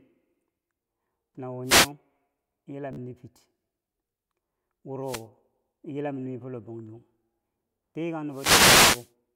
nawo nyeu yilam nifit wuro yilam nii fo la bangjong tikang nubo duche kabo